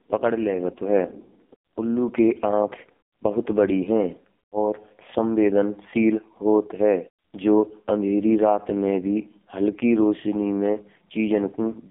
पकड़ लेवेत है। उल्लू के आँख बहुत बड़ी हैं और संवेदनशील होता है। जो अँधेरे रात में भी हल्की रोशनी में चीज़न को